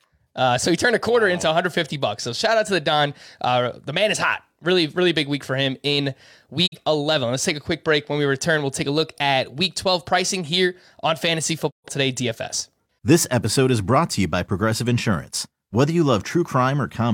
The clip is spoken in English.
Uh, so he turned a quarter into 150 bucks. So shout out to the Don. Uh, the man is hot really, really big week for him in week 11. Let's take a quick break. When we return, we'll take a look at week 12 pricing here on Fantasy Football Today DFS. This episode is brought to you by Progressive Insurance. Whether you love true crime or